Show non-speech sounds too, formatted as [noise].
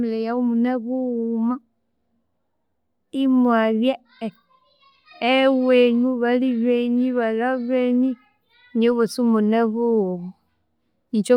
family yawu imune bughuma. Imwabya [hesitation] ewenyu bali benyu baghalha benyu inywebosi imune bughuma. Ingye